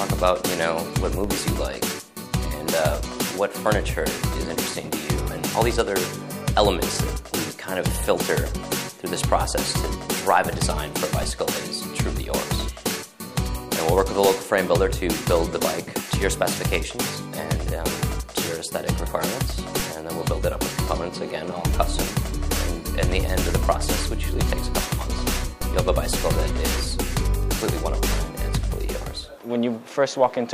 talk about, you know, what movies you like and uh, what furniture is interesting to you and all these other elements that we kind of filter through this process to drive a design for a bicycle that is truly yours. And we'll work with a local frame builder to build the bike to your specifications and um, to your aesthetic requirements. And then we'll build it up with components again, all custom. And in the end of the process, which usually takes a couple months, you'll have a bicycle that is completely one of and it's completely yours. When you first walk into